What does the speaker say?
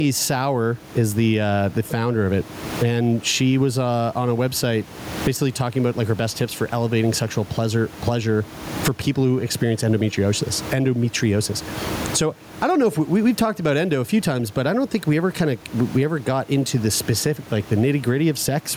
Sauer is the uh, the founder of it, and she was uh, on a website basically talking about like her best tips for elevating sexual pleasure pleasure for people who experience endometriosis. Endometriosis. So I don't know if we, have talked about endo a few times, but I don't think we ever kind of we ever got into the specific like the nitty gritty of sex